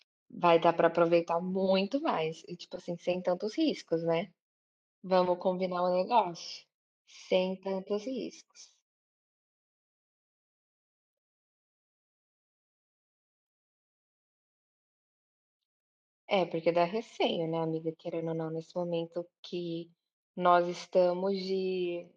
Vai dar pra aproveitar muito mais e, tipo assim, sem tantos riscos, né. Vamos combinar um negócio? Sem tantos riscos. É, porque dá receio, né, amiga, querendo ou não, nesse momento que nós estamos de